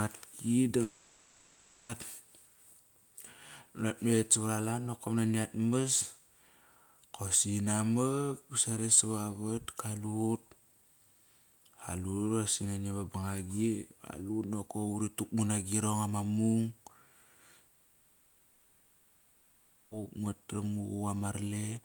uratki da nakop nani at mes kosi namak ba sare sa vavat. Kaliut, kaliut vasaqi nani ama bangagi. Qalut uri tukmu nagirong, ama mung quk Nguat tram ngu quk ama rale,